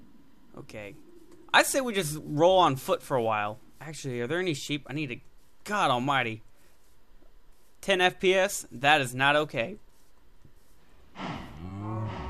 Okay. i say we just roll on foot for a while. Actually, are there any sheep? I need a. God almighty. 10 FPS? That is not okay.